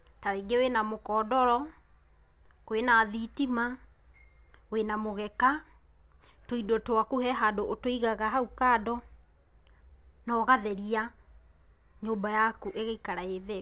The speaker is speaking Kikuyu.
ta rīgī wīna mūkondoro, kwīna thitima, wīna mūgeka, tūindo twaku he handū ūtūigaga hau kando na ūgatheria nyūmba yaku igaikara īī